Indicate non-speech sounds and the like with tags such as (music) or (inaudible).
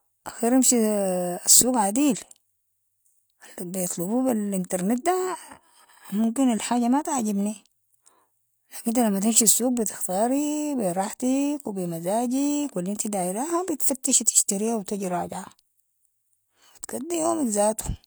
اخيرامشي (hesitation) السوق عديل، البيطلبو بي الانترنت ده ممكن الحاجة ما تعجبني، لكن انت لما تمشي السوق بختاري بي راحتك و بي مزاجك و الانتي دايراهو بتفتشي تشتريها و تجي راجعه، بتقضي يومك ذاتو.